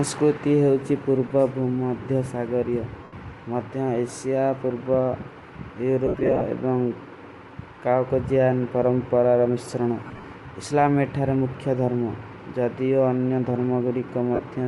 ସଂସ୍କୌତି ହୋଚୀ ପୁର୍ବା, ଭୁମା, ଅଧ୍ଯା, ସାଗର୍ଯ। ମତ୍ଯାଂ ଏସିଯା, ପୁର୍ବା, ଏଵରୁପ୍ଯା ଏବଂ କାଉକୋ ଜ୍ଯାନ ପରଂପରାର, ଅମିଷ୍ଠରଣ। ଇସ୍ଲାମ ଏଠାରେ ମୁଖ୍ଯା ଧର୍ମା। ଜାତି ଯୋ ଅନ୍ଯା ଧର୍ମା ଗଡୀ କା ମତ୍ଯାଂ